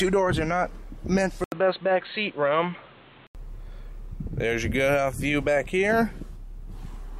two doors are not meant for the best back seat room. There's your good off view back here.